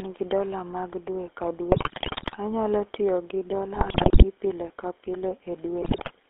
gi dola mag dwe ka dwe, anyalo tiyo gi dola adi pile ka pile e dwe ni